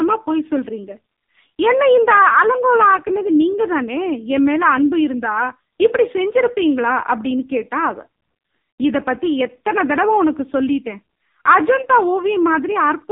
போய் சொல்றீங்க என்ன இந்த அலங்கோல ஆக்குனது நீங்க தானே என் மேல அன்பு இருந்தா இப்படி செஞ்சிருப்பீங்களா அப்படின்னு கேட்டா அவ இத பத்தி எத்தனை தடவை உனக்கு சொல்லிட்டேன் அஜந்தா ஓவியம் மாதிரி அற்புத